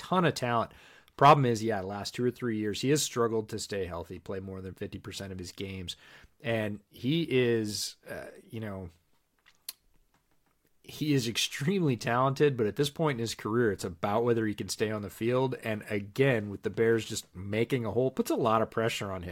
ton of talent. Problem is, yeah, last two or three years he has struggled to stay healthy, play more than fifty percent of his games, and he is, uh, you know, he is extremely talented, but at this point in his career, it's about whether he can stay on the field. And again, with the Bears just making a hole, puts a lot of pressure on